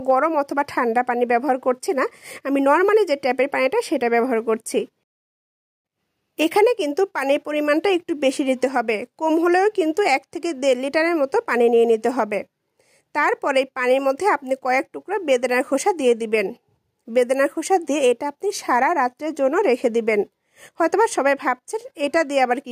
গরম অথবা ঠান্ডা পানি ব্যবহার করছি না আমি নর্মালি যে ট্যাপের পানিটা সেটা ব্যবহার করছি এখানে কিন্তু পানির পরিমাণটা একটু বেশি দিতে হবে কম হলেও কিন্তু এক থেকে দেড় লিটারের মতো পানি নিয়ে নিতে হবে তারপরে পানির মধ্যে আপনি কয়েক টুকরো বেদনার খোসা দিয়ে দিবেন বেদনার খোসা দিয়ে এটা আপনি সারা রাত্রের জন্য রেখে দিবেন হয়তোবা সবাই ভাবছেন এটা দিয়ে আবার কি